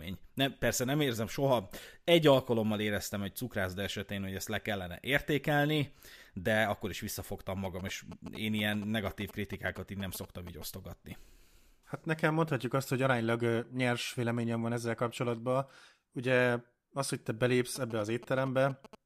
Nem, persze nem érzem soha. Egy alkalommal éreztem egy cukrászda esetén, hogy ezt le kellene értékelni, de akkor is visszafogtam magam, és én ilyen negatív kritikákat így nem szoktam így osztogatni. Hát nekem mondhatjuk azt, hogy aránylag nyers véleményem van ezzel kapcsolatban. Ugye az, hogy te belépsz ebbe az étterembe,